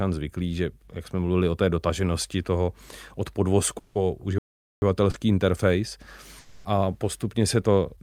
zvyklý, že jak jsme mluvili o té dotaženosti toho od podvozku po uživatelský interface, a postupně se to